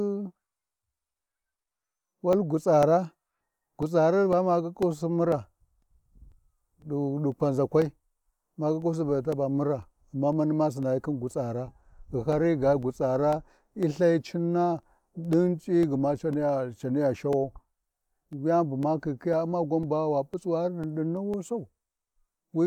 wal gutsara-gutsara ba ma ƙiƙƙusi Si mura, ɗi kwanʒakwai ma kuƙƙusi be ba taba mura, gma mani ma sinayi khin gutsara, to har hyiga gutsara, hyiLthahyi ciura khin ci’yi gma ci niya shawau yani bu ma khi khiya U’mma ba wa p’u tsuwari ɗinɗini wa khiya sau